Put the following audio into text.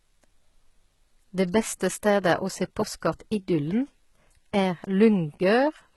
- Det beste stedet å se postkort-idyllen, er Lyngør,